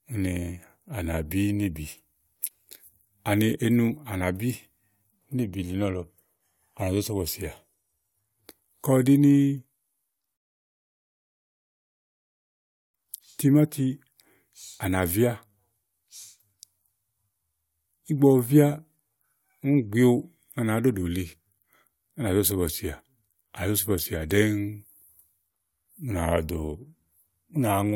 ètè ànà bì nèbi ani enu à ná bì néèbi i nɔlɔ à nà zò so bɔ̀sì kàyi ùɖi timàti à nà víà ùni gbiéwu ùni ànà ɖùɖù li ùni à nà zò so bɔ̀sìà ɖɛ́ɛ́ ù nà ŋò.